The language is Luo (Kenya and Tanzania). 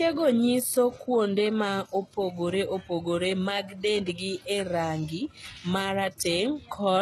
go nyiso kuonde ma opogore opogore mag dendi e rangi mar rateng' kod